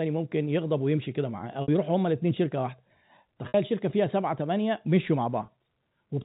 ممكن يغضب ويمشي كده معاه او يروحوا هما الاثنين شركه واحده تخيل شركه فيها سبعة ثمانية مشوا مع بعض